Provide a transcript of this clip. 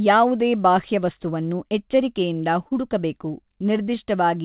ಯಾವುದೇ ಬಾಹ್ಯವಸ್ತುವನ್ನು ಎಚ್ಚರಿಕೆಯಿಂದ ಹುಡುಕಬೇಕು, ನಿರ್ದಿಷ್ಟವಾಗಿ